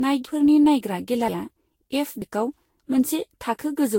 नायगिरिफोरनि नायग्रा गेलारिया एफ डेकाव मोनसे थाखो